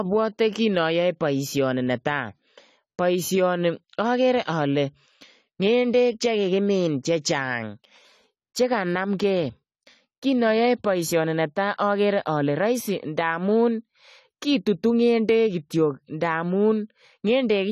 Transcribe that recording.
Obwote kiin oyoe boishoni netai, boishoni okere olee ngendek chekikimin chechang chekanamnge, kinoyoe boishoni netaa okere olee roisi ndamun kitutu ngendek kitiok ndamun ngendek